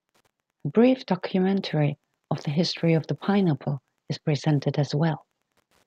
A brief documentary of the history of the pineapple is presented as well.